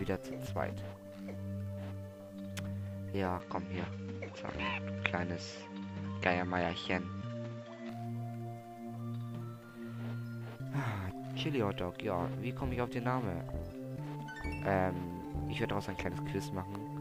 wieder zu zweit. Ja, komm hier. Zack, kleines Geiermeierchen. Chili Hot Dog, ja. Wie komme ich auf den Namen? Ähm, ich werde daraus ein kleines Quiz machen.